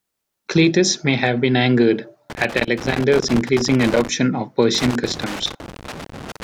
Cleitus may have been angered at Alexander's increasing adoption of Persian customs.